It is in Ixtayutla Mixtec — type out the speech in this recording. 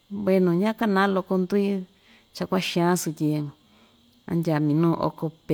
bueno ña‑kanaa loko‑ndui cha kuaxan sutyi andya minuu oko